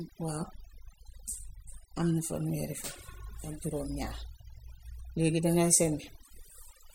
waaw am na fanweeri fan ak juróom-ñaar. Léegi dangay saña.